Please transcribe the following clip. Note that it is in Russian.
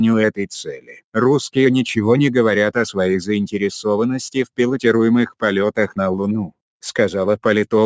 этой цели. Русские ничего не говорят о своей заинтересованности в пилотируемых полетах на Луну сказала политолог